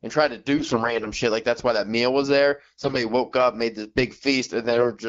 and try to do some random shit. Like that's why that meal was there. Somebody woke up, made this big feast, and then we're just